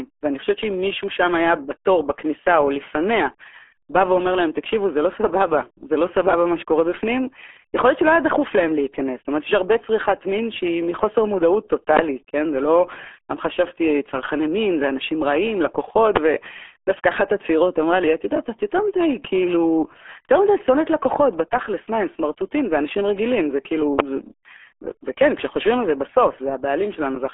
ואני חושבת שאם מישהו שם היה בתור, בכניסה או לפניה, בא ואומר להם, תקשיבו, זה לא סבבה, זה לא סבבה מה שקורה בפנים, יכול להיות שלא היה דחוף להם להיכנס, זאת אומרת, יש הרבה צריכת מין שהיא מחוסר מודעות טוטאלי, כן? זה לא, פעם חשבתי, צרכני מין, זה אנשים רעים, לקוחות, ודווקא אחת הצעירות אמרה לי, את יודעת, את יותר מדי, כאילו, יותר מדי שונאת לקוחות, בתכלס, מה הם סמרטוטים, זה אנשים רגילים, זה כאילו, זה... וכן, כשחושבים על זה בסוף, זה הבעלים שלנו, זה